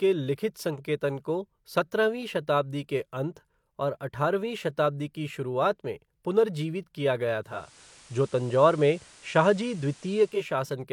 के लिखित संकेतन को सत्रहवीं शताब्दी के अंत और अठारहवीं शताब्दी की शुरुआत में पुनर्जीवित किया गया था, जो तंजौर में शाहजी द्वितीय के शासन